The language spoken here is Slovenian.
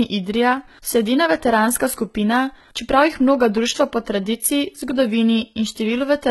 Idrija so edina veteranska skupina, čeprav jih mnoga društva po tradiciji, zgodovini in številu